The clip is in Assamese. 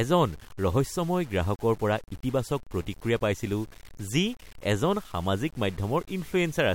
এজন ৰহস্যময় গ্ৰাহকৰ পৰা ইতিবাচক প্ৰতিক্ৰিয়া পাইছিলো যি এজন সামাজিক মাধ্যমৰ ইনফ্লুয়েঞ্চাৰ